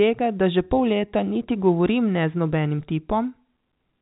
tega, da že pol leta niti govorim ne z nobenim tipom?